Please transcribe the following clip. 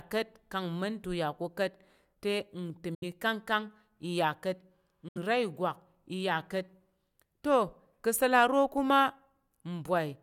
ka̱t kang mma̱n ta uya ko ka̱t te ntəm ikangkang iya ka̱t nra igwak iya ka̱t to ka̱sa̱l aro kuma mbwai